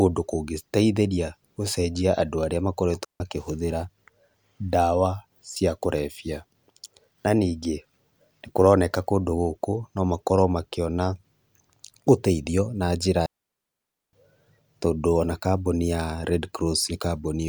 kũndũ kũngĩteithĩria gũcenjia andũ arĩa makoretwo makĩhũthĩra ndawa cia kũrebia. Na ningĩ nĩkũroneka kũndũ gũkũ no makorwo makĩona ũteithio na njĩra tondũ ona kambuoni ya Redcross nĩ kambuni